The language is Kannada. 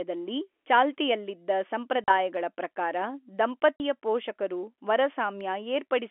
ಸಮಯದಲ್ಲಿ ಚಾಲ್ತಿಯಲ್ಲಿದ್ದ ಸಂಪ್ರದಾಯಗಳ ಪ್ರಕಾರ ದಂಪತಿಯ ಪೋಷಕರು ವರಸಾಮ್ಯ ಏರ್ಪಡಿಸಿದ್ದರು.